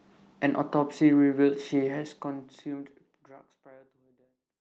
an autopsy revealed she has consumed drugs prior to her death